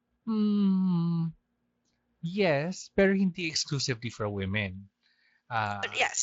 Hmm. Yes, pero hindi exclusively for women. Uh, yes.